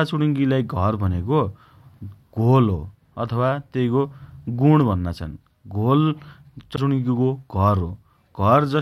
चणाचुणुङ्गीलाई घर भनेको घोल हो । अथवा तेइको गुण भन्ना छन् । घोल चणाचुणुङ्गीको घर हो । घर